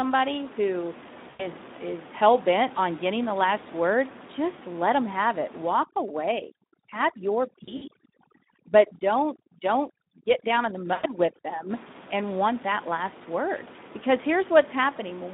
somebody who is is hell bent on getting the last word, just let mm. them have it. Walk away. Have your peace. But don't don't get down in the mud with them and want that last word. Because here's what's happening when